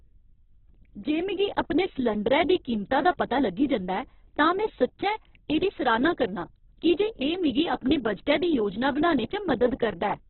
जे मिगी अपने सलैंडरै दी कीमता दा पता लग्गी जंदा ऐ तां में सच्चैं एह्दी सराह्ना करनां की जे एह् मिगी अपने बजटै दी योजना बनाने च मदद करदा ऐ।